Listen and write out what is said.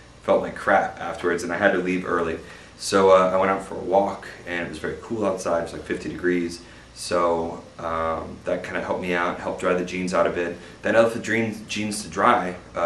felt like crap afterwards and I had to leave early. So uh, I went out for a walk and it was very cool outside, it was like 50 degrees. So um, that kind of helped me out, helped dry the jeans out a bit. Then I left the jeans, jeans to dry uh,